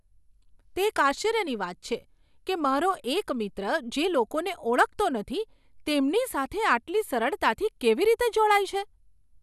તે એક આશ્ચર્યની વાત છે કે મારો એક મિત્ર જે લોકોને ઓળખતો નથી તેમની સાથે આટલી સરળતાથી કેવી રીતે જોડાય છે.